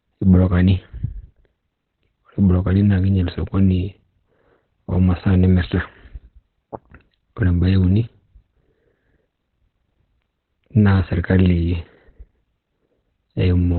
ilburukani ore ilburukani naa king'ial sokoni oomasaa nimirta, ore ebaye euni naa sirikali eeimu